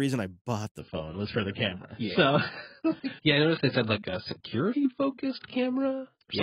reason I bought the phone was for the camera. Yeah. So, yeah, I noticed they said like a security focused camera or yeah.